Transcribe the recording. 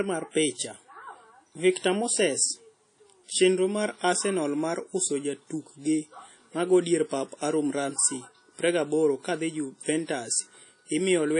mar picha, Victor Moseschenro mar Arsenal mar uso jatukgi mago dier pap Aaron Ramsey, 28, kadhi Juventus imiye